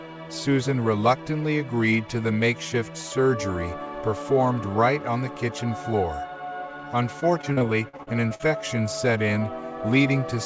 Susan reluctantly agreed to the makeshift surgery performed right on the kitchen floor. Unfortunately, an infection set in, leading to